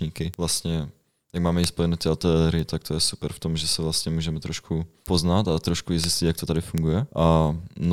ročníky vlastně jak máme i spojené ty ateliéry, tak to je super v tom, že se vlastně můžeme trošku poznat a trošku i zjistit, jak to tady funguje. A